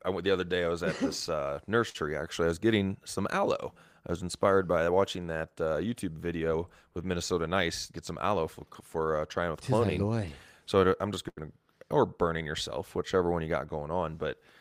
I went the other day, I was at this uh, nursery. Actually, I was getting some aloe. I was inspired by watching that uh, YouTube video with Minnesota Nice. Get some aloe for, for uh, trying with cloning. So I'm just going to or burning yourself, whichever one you got going on. But